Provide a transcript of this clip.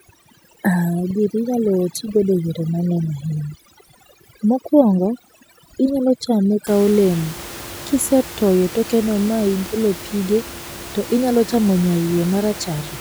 Gini inyalotigodo e yore mang'eny ahinya, Mokwongo, inyalochame ka olemo kisetoyo tokeno ma igolo pige, to inyalochamo nyaiye maracharno,